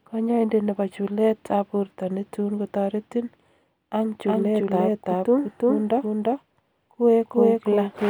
Kanyaindet nebo chulet ab borto netun kotaretin ang chulet ab kutung�undo kuwek kouu kila.